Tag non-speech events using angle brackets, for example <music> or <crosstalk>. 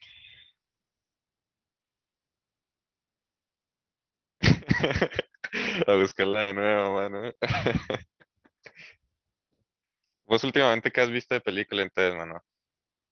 <laughs> A buscarla de nuevo, mano. ¿Vos últimamente qué has visto de película entonces, mano?